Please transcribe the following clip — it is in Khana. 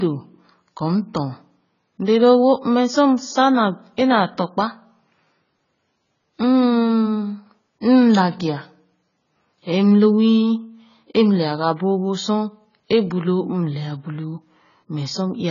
doo kɔ m tɔn m lele-wo mmɛ sor m sa naa tɔ̄ kpa mm m lagia ē m lu muü ē m leega boo boo sor e bu loo m lee bu loo mmɛ sor m iya